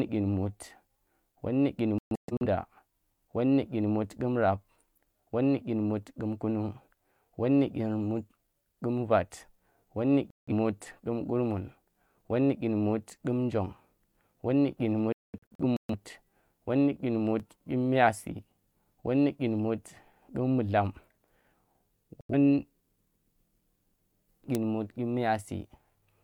nu dyin mut, won nu dyin mut ƙum da, won nu dyin mut ƙum rab, won nu dyin mut ƙum kunung, won nu dyin mut kum vat, won nu dyin mut kum kurmun, won nu dyin mut ƙum njong, won nu dyin mut ƙum mut, won nu dyin mut ƙum miyasi, won nu dyin mut kum mullam, won- won nu dyin mut